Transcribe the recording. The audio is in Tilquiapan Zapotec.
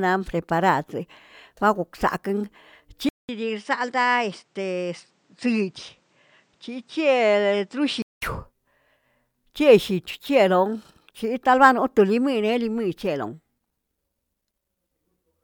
banaꞌa preparadeꞌ, ba gokzakꞌeꞌn chitidizaldayi este ziꞌich, chichielel trushichoo chiꞌe llit chiꞌe lon chitalbanon to limeneꞌ limechelon.